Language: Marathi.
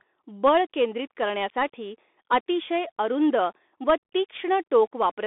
बळ केंद्रित करण्यासाठी अतिशय अरूंद व तीक्ष्ण टोक वापरत